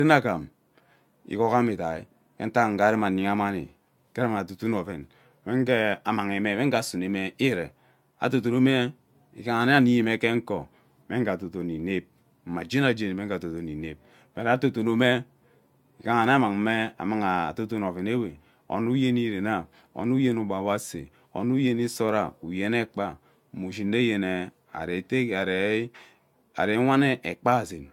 ren agham igogha mme idai ntak nge agama aghama ayiha mami aghagama dotowo oven uege mahime wegee asuneme iree atoneme igatoo atoo ebe ato uto ovai haha nne animime ge uko oven uga toto inep mma jeni jeni, maghe toonyo inep ntak atonome ighaha ammangme atotowe oven ewe one uyeni ren na ono uyani ugba we ase ono yeni sora uyeni ekpa nwu shini nneyene ari take ari wan ekpaa zeen